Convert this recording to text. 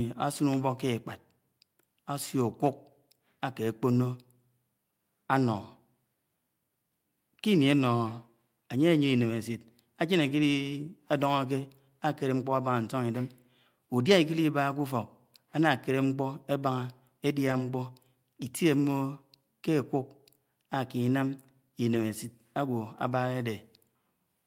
àsin ubo̱k ke ekpad asio̱ okuk a̱ke kpono ano̱ kini ànoh anye ayen̄é íneme̱ćhit, àjeṉ akenidemi údia ákelibàha ké ufo̱k, ànakèle ńkpo̱ àbaha̱ édia ńkpo̱, Itie mboho ke akuk akémén inam íneme̱ćhit agwo aba ádédé,